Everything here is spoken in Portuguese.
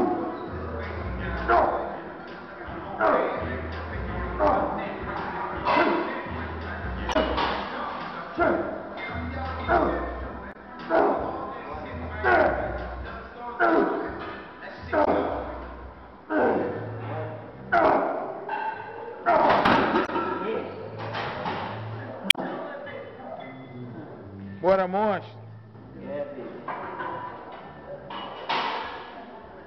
Ahí Oh! Bora, monstro.